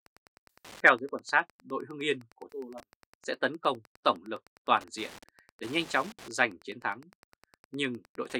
Theo giới quan sát, đội Hưng Yên của Tô Lâm sẽ tấn công tổng lực toàn diện để nhanh chóng giành chiến thắng. Nhưng đội Thanh